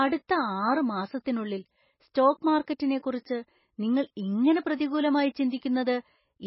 അടുത്ത ആറ് മാസത്തിനുള്ളിൽ സ്റ്റോക്ക് മാർക്കറ്റിനെക്കുറിച്ച് നിങ്ങൾ ഇങ്ങനെ പ്രതികൂലമായി ചിന്തിക്കുന്നത്